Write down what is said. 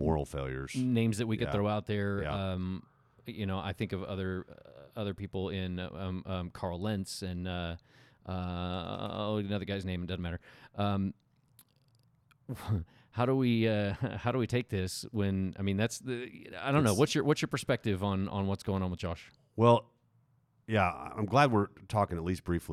moral failures names that we could yeah. throw out there. Yeah. Um, you know, I think of other uh, other people in um, um, Carl Lentz and uh, uh oh, another guy's name doesn't matter. Um, how do we uh, how do we take this when I mean that's the I don't it's, know what's your what's your perspective on on what's going on with Josh? Well, yeah, I'm glad we're talking at least briefly